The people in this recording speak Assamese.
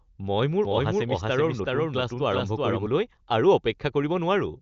মই মোৰ অহা ছেমিষ্টাৰৰ নতুন ক্লাছটো আৰম্ভ কৰিবলৈ আৰু অপেক্ষা কৰিব নোৱাৰো!